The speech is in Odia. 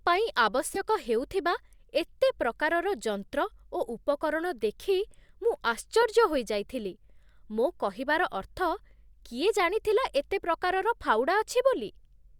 ପାଇଁ ଆବଶ୍ୟକ ହେଉଥିବା ଏତେ ପ୍ରକାରର ଯନ୍ତ୍ର ଓ ଉପକରଣ ଦେଖି ମୁଁ ଆଶ୍ଚର୍ଯ୍ୟ ହୋଇଯାଇଥିଲି। ମୋ କହିବାର ଅର୍ଥ, କିଏ ଜାଣିଥିଲା ଏତେ ପ୍ରକାରର ଫାଉଡ଼ା ଅଛି ବୋଲି?